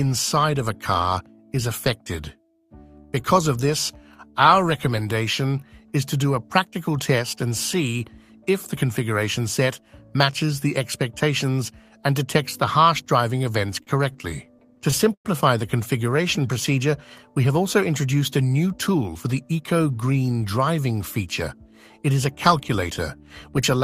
inside of a car is affected. Because of this, our recommendation is to do a practical test and see if the configuration set matches the expectations and detects the harsh driving events correctly. To simplify the configuration procedure, we have also introduced a new tool for the Eco Green driving feature. It is a calculator, which